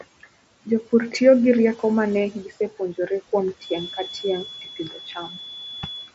Jopur tiyo gi rieko ma ne gisepuonjore kuom tieng' ka tieng' e pidho cham.